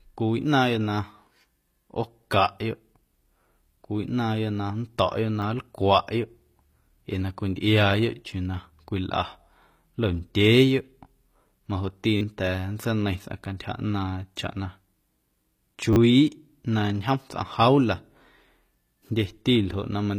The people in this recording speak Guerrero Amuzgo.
cwiwiꞌnaaⁿyoꞌ na ꞌoocaꞌyoꞌ, cwiwiꞌnaaⁿyoꞌ na nnto̱ꞌyoꞌ na nlcwaꞌyoꞌ ee na cwintꞌiaayoꞌ chiuu na cwilꞌa londyeeyoꞌ majoꞌti nnda̱a̱ nntseineiⁿ tsꞌaⁿ cantyja ꞌnaaⁿ chaꞌ na chuiiꞌ na ñjom tsꞌom jaula jndyeti ljoꞌ na